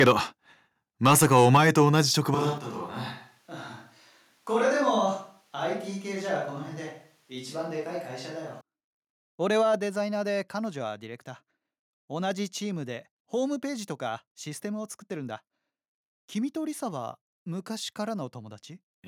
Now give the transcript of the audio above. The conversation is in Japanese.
けど、まさかお前と同じ職場だったとはな。これでも、IT 系じゃこの辺で、一番でかい会社だよ。俺はデザイナーで彼女はディレクター。同じチームで、ホームページとかシステムを作ってるんだ。君とリサは、昔からの友達い